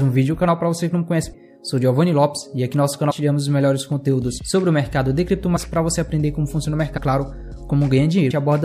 um vídeo. O canal para você que não me conhece, Sou Giovanni Lopes e aqui no nosso canal compartilhamos os melhores conteúdos sobre o mercado de criptomoedas para você aprender como funciona o mercado claro, como ganhar dinheiro. gente aborda